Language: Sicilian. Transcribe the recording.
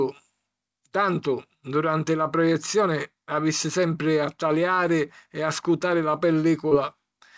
Tantu duranti la proiezioni avissi sempri a taliari e ascutari la pellìcula,